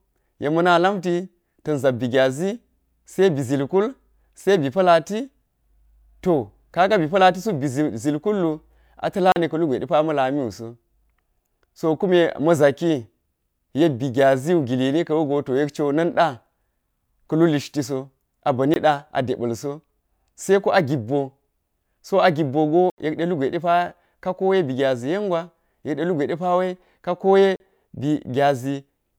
yek ma̱na lamti ta̱n zak bi gyazi se bi ziy kul, se bi pa̱lati, to kaga bi pa̱lati suk bi zil kullu a ta̱lani ka̱lugwe ɗe ma̱ lamiwu so, so kume ma̱ zaki yek bi gyazi gilini ka̱wu go to yek cwiwo na̱n ɗa ka̱lu lishti so, a ba̱ niɗa a deɓalso seko a gibboo, so a gibboo go yekɗe lugwe ka koye bi gyazi yen gwa yek ɗe ilgwe koye bi gyazi